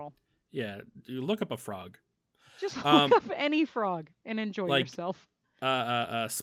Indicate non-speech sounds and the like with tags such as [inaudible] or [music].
Yeah, look up a frog. Just [laughs] um, look um, up any frog and enjoy like, yourself. Uh, uh, uh,